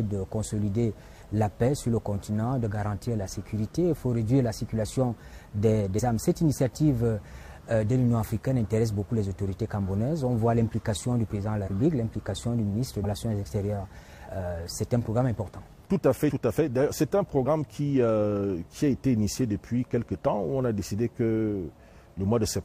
de consolider la paix sur le continent, de garantir la sécurité. Il faut réduire la circulation des, des armes. Cette initiative euh, de l'Union africaine intéresse beaucoup les autorités camerounaises. On voit l'implication du président de la République, l'implication du ministre Relations extérieures. Euh, c'est un programme important. Tout à fait, tout à fait. C'est un programme qui, euh, qui a été initié depuis quelques temps où on a décidé que le mois de